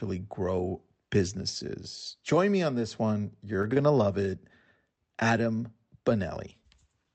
grow businesses. Join me on this one. You're going to love it. Adam Bonelli.